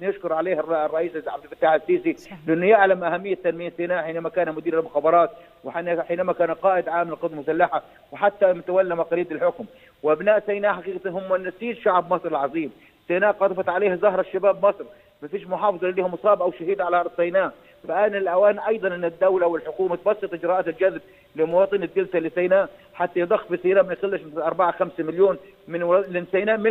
يشكر عليه الرئيس عبد الفتاح السيسي لأنه يعلم أهمية تنمية سيناء حينما كان مدير المخابرات وحينما كان قائد عام للقوات المسلحة وحتى تولى مقاليد الحكم وأبناء سيناء حقيقة هم نسيج شعب مصر العظيم سيناء قطفت عليه زهر الشباب مصر ما فيش محافظه اللي مصاب او شهيد على ارض سيناء فان الاوان ايضا ان الدوله والحكومه تبسط اجراءات الجذب لمواطن الدلتا لسيناء حتى يضخ في سيناء ما يصلش من 4 5 مليون من لان سيناء